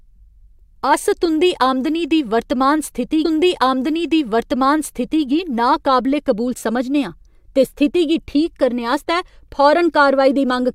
अस तुं'दी आमदनी दी वर्तमान स्थिति गी नाकाबले कबूल समझने आं ते स्थिति गी ठीक करने आस्तै फौरन कारवाई दी मंग